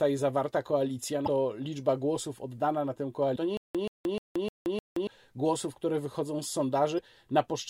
zawarta koalicja, to liczba głosów oddana na tę koalicję to nie głosów, które wychodzą z sondaży na